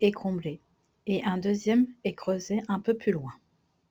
est comblé et un deuxième est creusé un peu plus loin.